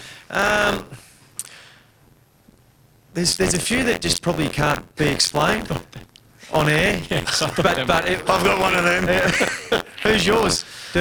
right. Um, there's there's a few that just probably can't be explained on air. Yes, but but it, I've got one of them. Who's yours,